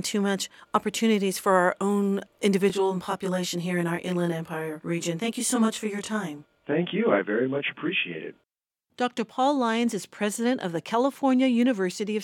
too much opportunities for our own individual and population here in our Inland Empire region. Thank you so much for your time. Thank you. I very much appreciate it. Dr. Paul Lyons is president of the California University of